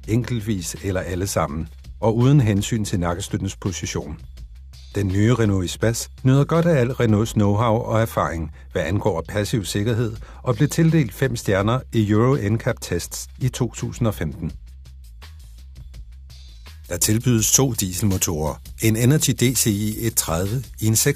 enkeltvis eller alle sammen, og uden hensyn til nakkestøttens position. Den nye Renault Espace nyder godt af al Renaults know-how og erfaring, hvad angår passiv sikkerhed, og blev tildelt 5 stjerner i Euro NCAP Tests i 2015. Der tilbydes to dieselmotorer, en Energy DCI 130 e i en